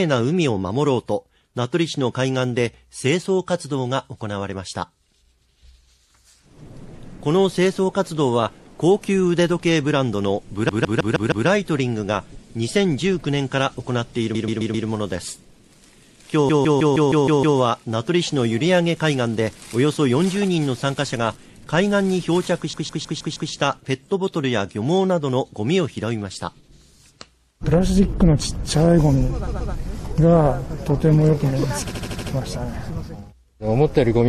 いな海を守ろうと、名取市の海岸で清掃活動が行われました。この清掃活動は、高級腕時計ブランドのブライトリングが2019年から行っているものです。今日は名取市の閖上海岸でおよそ40人の参加者が海岸に漂着したペットボトルや漁網などのゴミを拾いました。プラスチックのちっちゃいごみが、とてもよく目につきましたね。思ったよりごみ